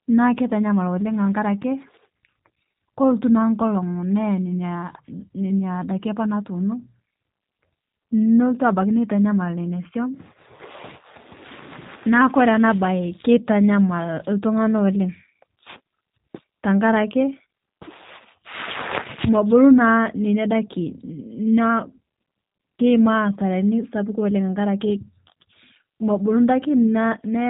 naa kitanyamal oleng tenkaraki kelotu naa enkolog nenya Nena daiki apa natunoki nelotu abaiki nitanyamal asum neeku ore ena mbae ekitanyamal iltung'ana oleng tenkaraki mebulu naa nena daiki naa keyimaa nkasarani kumok tenkaraki mebulu daiki